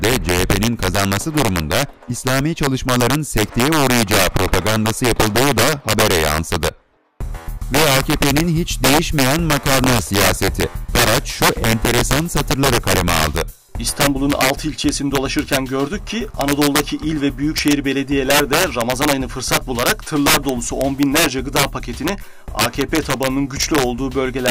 CHP'nin kazanması durumunda İslami çalışmaların sekteye uğrayacağı propagandası yapıldığı da habere yansıdı ve AKP'nin hiç değişmeyen makarna siyaseti. Paraç şu enteresan satırları kaleme aldı. İstanbul'un 6 ilçesini dolaşırken gördük ki Anadolu'daki il ve büyükşehir belediyeler de Ramazan ayını fırsat bularak tırlar dolusu on binlerce gıda paketini AKP tabanının güçlü olduğu bölgelerde